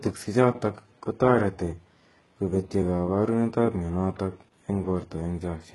ichokot kotarete kopetya kaparunet ap mianotok eng porto eng chakchinet